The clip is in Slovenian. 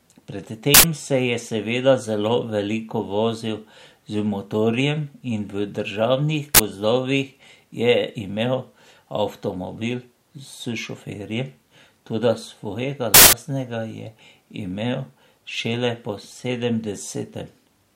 Predtem se je seveda zelo veliko vozil z motorjem in v Državnih gozdovih je imel avtomobil s šoferjem, toda svojega lastnega je imel šele po sedemdesetem.